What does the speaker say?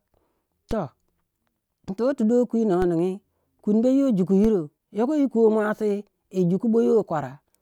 toh totu dokwi noh ningi kunbayuwa jukuyiro yoko yoh muasi yi juku boyuwa kwara,